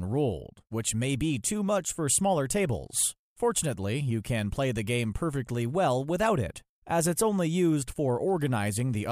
unrolled, which may be too much for smaller tables. Fortunately, you can play the game perfectly well without it, as it's only used for organizing the